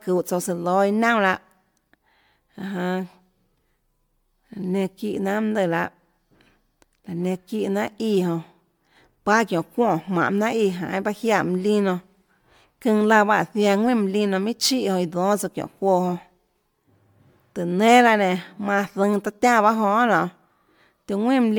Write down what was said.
çuhå tsouã søã lóâ iâ naunà lahâ ja jan laã nenã çíhã jnanà mønâ lùã lahâ laã nenã çíhã jnanàíã jonãpáâ çiónhå çuoè jmánhå jnanhà íãjeinhâ paâ jiaè molino çønã laã pahâ áå ziaã ðuinà molino minhàchíhà jonã iã dónâ tsouã çiónhå çuoãjonã tùhå nénâ laã nénå manã zønå taã tiánã pahâ jonã guiohà nonê tiuã ðuinà